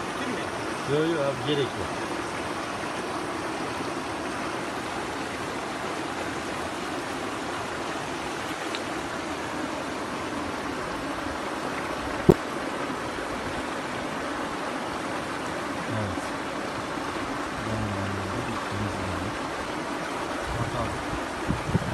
an. Yok yok abi gerek yok.